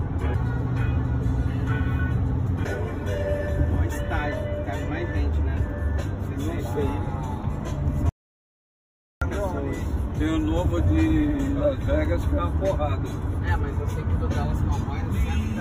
Tem o novo de Las Vegas que é uma porrada. É, mas eu sei que do Dallas Cowboys é sempre